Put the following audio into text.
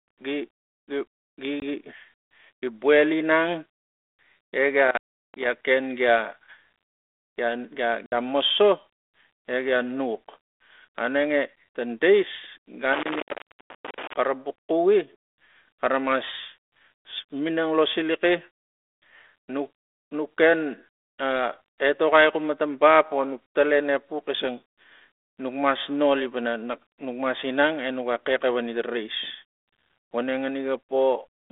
Gi- gi- gi- gi buel ginang e gia ken gia- gia- moso e gia nux aneng e tang dais gan xara bux xugi xara mas minang losilaxi nuk- nuk ken ah etoxai xumpana tang bap vo nuk talen epux xisang nuk mas noli panaanuk mas inang exexevani tang rais vonengani ga po